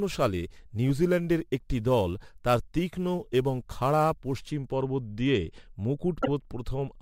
সালে নিউজিল্যান্ডের একটি দল তার তীক্ষ্ণ এবং খাড়া পশ্চিম পর্বত দিয়ে মুকুট পর্বত প্রথম